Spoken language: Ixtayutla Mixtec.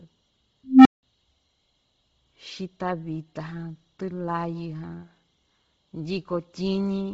xita vita jan, tɨlayɨ jan ndiko tyiñi.